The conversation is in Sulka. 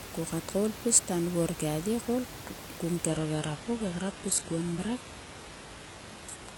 Ko kat koul ka nvor kia ye koul. Kuung kero gerap ruk. Gerap pis kuon mrek.